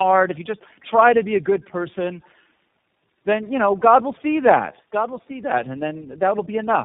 hard, if you just try to be a good person, then you know, God will see that. God will see that, and then that'll be enough.